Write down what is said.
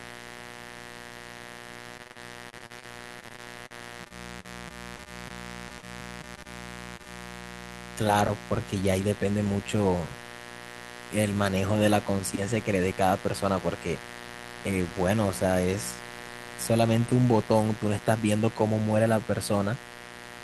Claro, porque ya ahí depende mucho el manejo de la conciencia que le dé cada persona, porque, eh, bueno, o sea, es solamente un botón, tú no estás viendo cómo muere la persona,